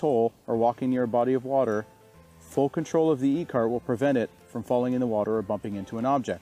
hole or walking near a body of water, full control of the e-cart will prevent it from falling in the water or bumping into an object.